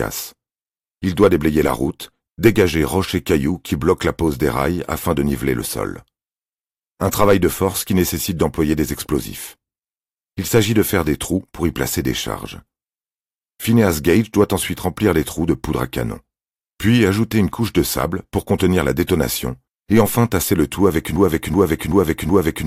efficace, il doit déblayer la route, dégager roches et cailloux qui bloquent la pose des rails afin de niveler le sol. Un travail de force qui nécessite d'employer des explosifs. Il s'agit de faire des trous pour y placer des charges. Phineas Gage doit ensuite remplir les trous de poudre à canon, puis ajouter une couche de sable pour contenir la détonation, et enfin tasser le tout avec une